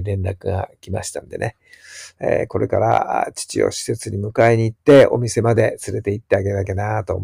う連絡が来ましたんでね。えー、これから父を施設に迎えに行ってお店まで連れて行ってあげなきゃなと思